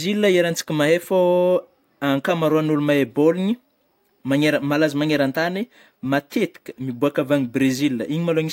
Brezila iarahantsika mahay fô ankamaroan'ôlo mahay baoliny magnera- malaza magneran-tany matetiky miboaka avy any Brezila iny malo no